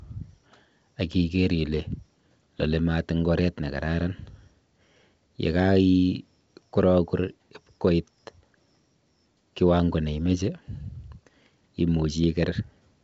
akiker ile lole mat eng oret nekararan. Yekaikurokur koit kiwango neimeche imuchi iker